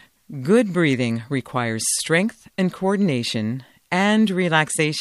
Good breathing requires strength and coordination and relaxation